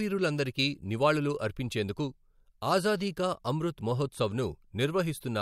అమరవీరులందరికీ నివాళులు అర్పించేందుకు ఆజాదీ కా అమృత్ మహోత్సవ్ను నిర్వ్హఇస్తున్నామని